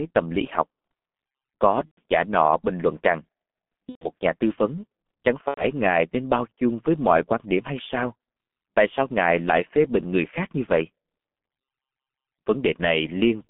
tâm lý học có độc giả nọ bình luận rằng một nhà tư vấn chẳng phải ngài nên bao dung với mọi quan điểm hay sao tại sao ngài lại phê bình người khác như vậy vấn đề này liên